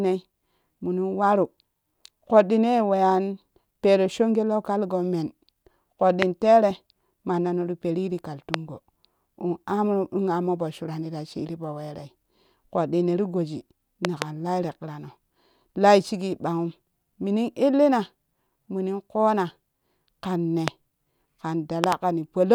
binoi munin waru ƙodɗine weyan pero-chonge local government ƙodɗin tere mannano ti periri to kaltungo in amru in ammo po surani tashii ti fowerei ƙoɗɗi neri goji neƙan lai ti kirano lai shigi ɓahum minin ittina munin kona ƙan ne ƙai dala kani polou